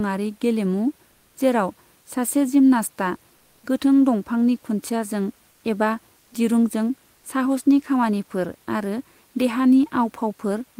दोरोङारि गेलेमु जेराव सासे जिमनास्टा गोथों दंफांनि खुन्थियाजों एबा दिरुंजों साहसनि खामानिफोर आरो देहानि आव फावफोर